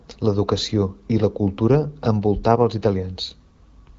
l'educació, i la cultura envoltava els italians.